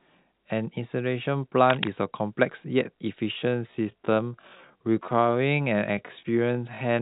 an incineration plant is a complex yet efficient system requiring an experienced hand